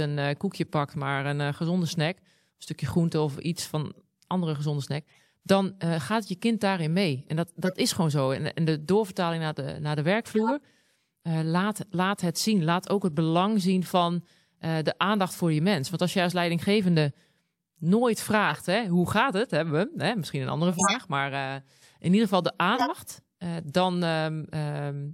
een koekje pakt, maar een gezonde snack. Een stukje groente of iets van andere gezonde snack dan gaat je kind daarin mee. En dat, dat is gewoon zo. En, en de doorvertaling naar de, naar de werkvloer, uh, laat, laat het zien. Laat ook het belang zien van eh, de aandacht voor je mens. Want als je als leidinggevende nooit vraagt, hè, hoe gaat het, hebben we, hè, misschien een andere vraag, maar eh, in ieder geval de aandacht, dan, ehm, ehm,